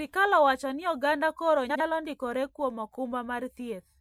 Sirkal owacho ni oganda koro nyalo ndikore kuom okumba mar thieth